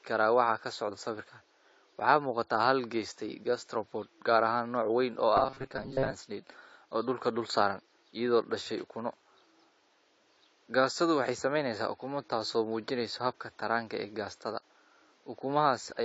kara waxa halkan kadaca gasatadhan waxee mujineysa